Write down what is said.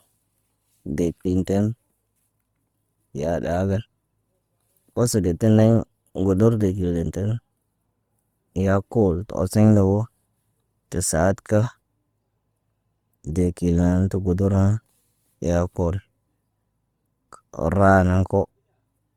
deeb iɲ ta yaa naaga oso dee təneŋg, gudur de kil detene. Yaa koolo tə oseɲ ndawo tə sa- at kə dee kil na tə gudura ya kol. Ora naŋg ko,